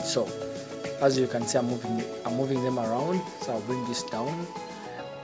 So as you can see, I'm moving, I'm moving them around. So I'll bring this down.